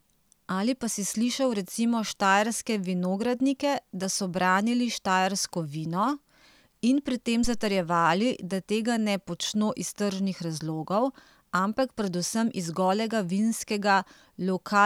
Ali pa si slišal recimo štajerske vinogradnike, da so branili štajersko vino in pri tem zatrjevali, da tega ne počno iz tržnih razlogov, ampak predvsem iz golega vinskega